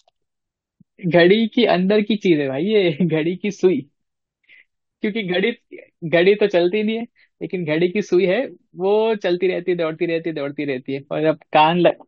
घड़ी की अंदर की चीज है भाई ये घड़ी की सुई क्योंकि घड़ी घड़ी तो चलती नहीं है लेकिन घड़ी की सुई है वो चलती रहती है दौड़ती रहती है दौड़ती रहती है और जब कान लग